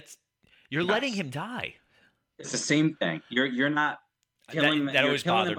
That's you're letting him die. It's the same thing. You're you're not killing. That, that always bothered